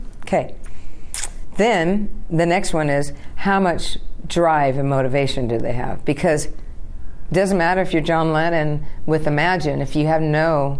Okay. Then the next one is how much drive and motivation do they have? Because it doesn't matter if you're John Lennon with Imagine, if you have no,